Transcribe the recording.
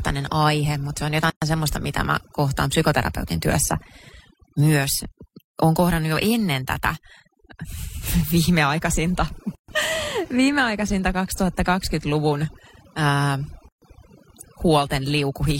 aihe, mutta se on jotain semmoista, mitä mä kohtaan psykoterapeutin työssä myös. on kohdannut jo ennen tätä viimeaikaisinta, viimeaikaisinta 2020-luvun ää, huolten liukuhihnaa,